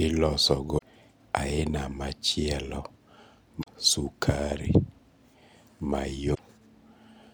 ilosogodo aina machielo sukari mayom,